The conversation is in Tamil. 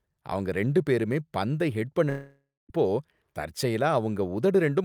அவங்க ரெண்டு பேருமே பந்தை ஹெட் பண்ண பண்ணப்போ தற்செயலா அவங்க உதடு ரெண்டும்